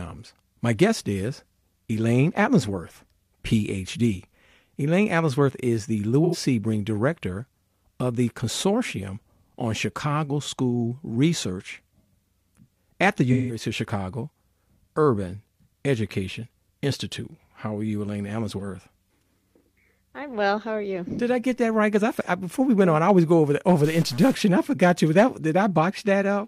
Sims. My guest is Elaine Atlasworth, PhD. Elaine Atlasworth is the Lewis Sebring Director of the Consortium on Chicago School Research at the University of Chicago Urban Education Institute. How are you, Elaine Atlasworth? I'm well. How are you? Did I get that right? Because I, I, before we went on, I always go over the over the introduction. I forgot you. That did I box that up?